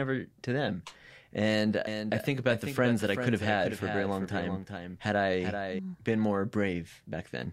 never to them." And I think about the friends that I could have had for a very long time had I mm. been more brave back then.